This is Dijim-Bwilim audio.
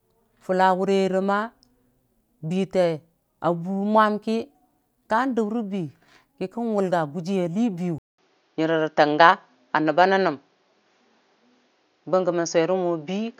fʊlla wurɨre biite a bu mwam ki kadəmre bii ki kən wʊlga gujiya lii biiyʊ yirə tənga a nəmba nən nəm bəge mən suwele mwo bii